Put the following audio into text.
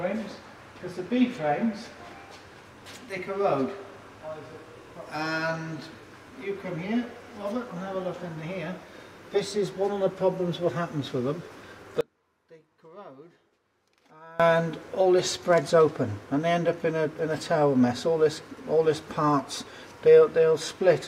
B-frames because the B-frames they corrode and you come here Robert and have a look in here this is one of the problems what happens with them but and all this spreads open and they end up in a, in a tower mess all this all this parts they'll, they'll split